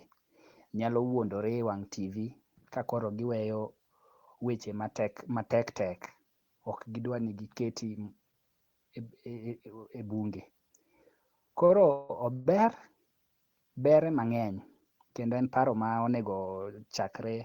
nyalo wuondore e wang' tv kakoro giweyo weche matek tek, ok gidwa ni giketi e bunge. Koro ober, ber ema ng'eny kendo en paro monego chakre.